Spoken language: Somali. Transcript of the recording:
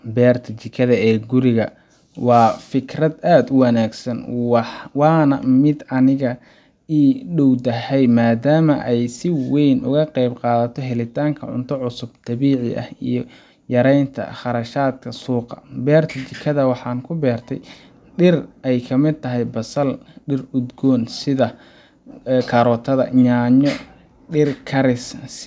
beerta jikada ee guriga waa fikrad aad u wanaagsan, waana mid aniga ii dhowdahay maadaama ay si weyn uga qayb qaadato helitaanka cunto cusub, dabiici ah, iyo yareynta kharashaadka suuqa. Beerta jikada waxaan ku beertay dhir ay ka mid yihiin basal, dhir udgoon sida karotada , yaanyo, dhir karis